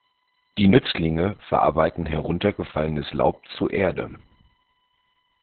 Die Nützlinge verarbeiten heruntergefallenes Laub zu Erde.